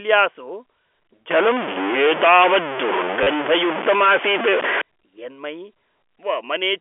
कुल्यासु जलं एतावत् दुर्गन्धयुक्तम् आसीत् यन्मयि वमनेच्छा